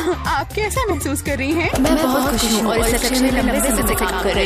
आप कैसा महसूस कर रही हैं? मैं बहुत खुश हूँ और इस लक्ष्य में लंबे समय से काम कर रही